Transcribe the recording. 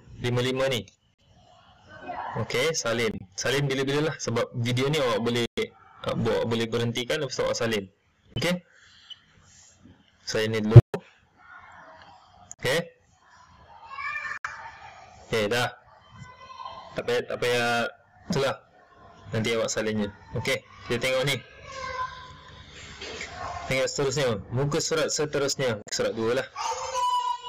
Lima-lima ni. Okay, salin. Salin bila-bila lah. Sebab video ni awak boleh uh, boleh berhentikan lepas awak salin. Okey. Saya ni dulu. Okey. Okey dah. Tak payah tak payah itulah. Nanti awak salinnya. Okey, kita tengok ni. Tengok seterusnya. Muka surat seterusnya. Surat dua lah.